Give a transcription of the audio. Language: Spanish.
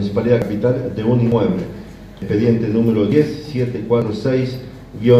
Municipalidad Capital de un inmueble, expediente número 10746-DE-18.